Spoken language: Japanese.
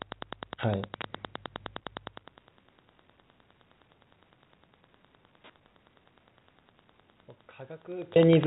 はい。僕、科学系にず